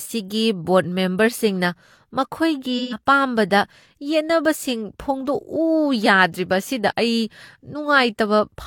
ꯑꯁꯤꯒꯤ ꯕꯣꯔꯗ ꯃꯦꯝꯕꯔꯁꯤꯡꯅ ꯃꯈꯣꯏꯒꯤ ꯑꯄꯥꯝꯕꯗ ꯌꯦꯠꯅꯕꯁꯤꯡ ꯐꯣꯡꯗꯣꯛꯎ ꯌꯥꯗ꯭ꯔꯤꯕ ꯑꯁꯤꯗ ꯑꯩ ꯅꯨꯉꯉꯥꯏꯇꯕ